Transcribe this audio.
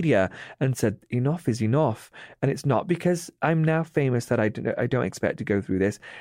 media and said, enough is enough. And it's not because I'm now famous that I don't, I don't expect to go through this.